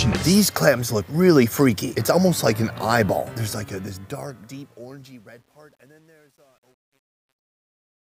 These clams look really freaky. It's almost like an eyeball. There's like a, this dark, deep, orangey red part, and then there's a opaque kind of white part,